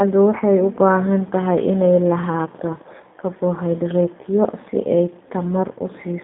waxay u baahan tahay inay lahaato karbohaydraytyo si ay tamar u siiso